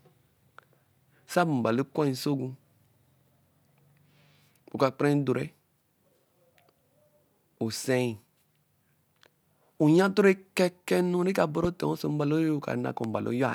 sa-abe mbalo okwui nsogu, nɛkɛ aka kpara dorɛ, ose-i, o-ya etoro eka eka enu neka aburu etoɛ oso mbalo yo kɔ ana kɔ mbalo yo a